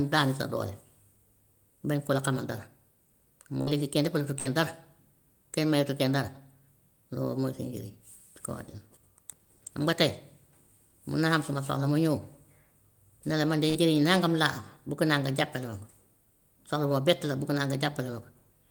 daani sa doole bañ ku la xamal dara, xam nga léegi kenn defalatul kenn dara, kenn mayatul kenn dara, loolu mooy sa njëriñ si kaw àddina. xam nga tey mun naa am suma soxla mu ñëw nga ne la man de njëriñ nangam laa am bugg naa nga jàppale ma ko, soxla bu ma bett la bugg naa nga jàppale ma ko,